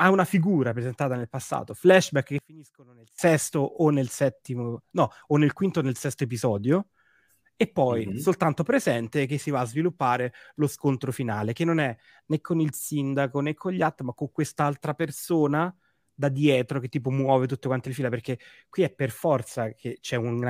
a una figura presentata nel passato, flashback che finiscono nel sesto o nel settimo, no, o nel quinto o nel sesto episodio, e poi mm-hmm. soltanto presente che si va a sviluppare lo scontro finale, che non è né con il sindaco né con gli altri, ma con quest'altra persona da dietro che tipo muove tutte quante le fila, perché qui è per forza che c'è una